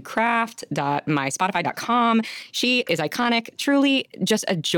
pegsdocraft.myshopify.com. She is iconic, truly just a